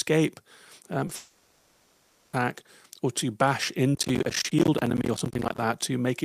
escape um, from attack or to bash into a shield enemy or something like that to make